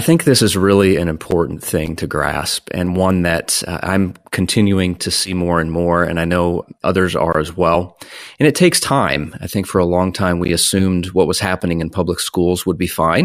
think this is really an important thing to grasp and one that uh, I'm continuing to see more and more, and I know others are as well. And it takes time. I think for a long time, we assumed what was happening in public schools would be fine